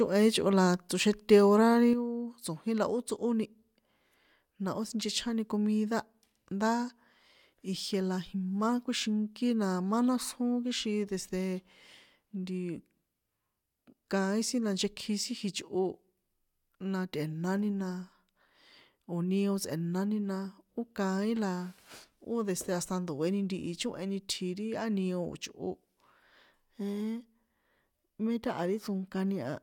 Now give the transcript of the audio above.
chóhen ri chꞌo la tsoxete hora ri ó tso̱jín la ó tsꞌóni, na ó sinchechjáni comida, ndá ijie la jímá kuíxinkí na má náxrjón kixin desde ntii, kaín sin la nchekji sin jichꞌo, na tꞌe̱nani na, o̱ nio tsꞌe̱nani naa, ó kaín la, ó desde hasta ndo̱eni ntihi chóheni tji ri á nio o̱ ichꞌo, jeén, mé táha ri chronkani a.